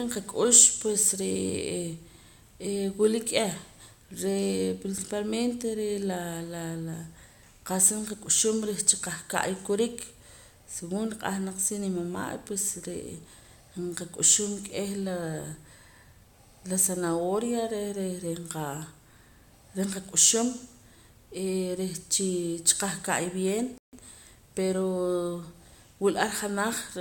nqak'ux ree' wila k'eh re' principalmente re' laa la qa'sa nqak'uxum reh cha qahka'ya kurik según riq'ar naq si nimama' pues re'ee nqak'uxum k'eh laa la zanahoria reh reh nqa reh qak'uxum eh reh chi chiqahka'ya bien pero wula ar janaj